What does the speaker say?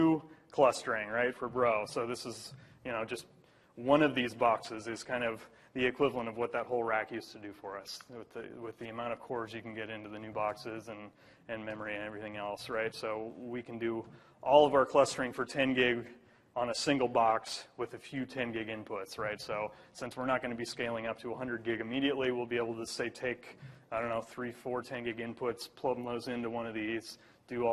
new clustering, right, for Bro. So this is, you know, just one of these boxes is kind of the equivalent of what that whole rack used to do for us with the, with the amount of cores you can get into the new boxes and, and memory and everything else, right? So we can do all of our clustering for 10 gig on a single box with a few 10 gig inputs, right? So since we're not going to be scaling up to 100 gig immediately, we'll be able to say take, I don't know, three, four 10 gig inputs, plug those into one of these, do all